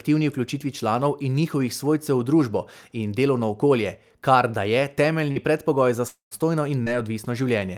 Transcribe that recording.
aktivni vključitvi članov in njihovih svojcev v družbo in delovno okolje, kar da je temeljni predpogoj za samostojno in neodvisno življenje.